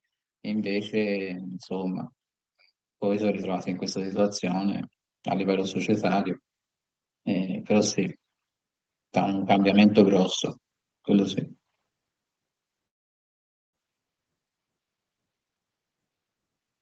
e invece, insomma, poi sono ritrovato in questa situazione a livello societario, Eh, però sì, da un cambiamento grosso, quello sì.